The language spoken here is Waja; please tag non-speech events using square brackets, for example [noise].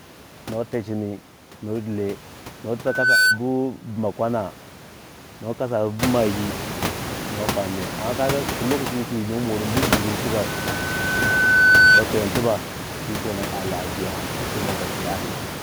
[noise] no techini no dile, no kasa kasa bu bma kwana, no kasa bu maggi no pannai, amma kaga ku lokoci wi kwi no moroni bu bungul tibak no teni tibal ali a biya, se no ba je ali.